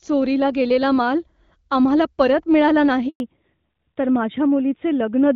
चोरीला गेलेला माल आम्हाला परत मिळाला नाही तर माझ्या मुलीचे लग्न